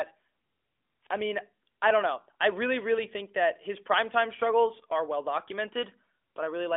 I mean, I don't know. I really, really think that his primetime struggles are well documented, but I really like